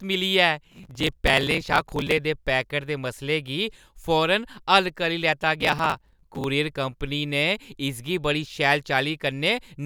मिली ऐ जे पैह्‌लें शा खुʼल्ले दे पैकट दे मसले गी फौरन हल्ल करी लैता गेआ हा। कूरियर कंपनी ने इसगी बड़ी शैल चाल्ली कन्नै